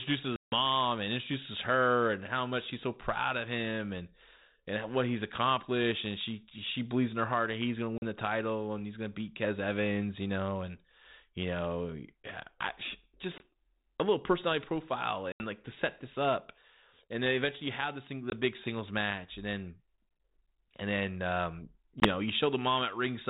introduces mom and introduces her and how much she's so proud of him and and what he's accomplished and she she believes in her heart that he's going to win the title and he's going to beat Kez Evans you know and you know I, just a little personality profile and like to set this up. And then eventually you have this thing, the big singles match, and then and then um, you know, you show the mom at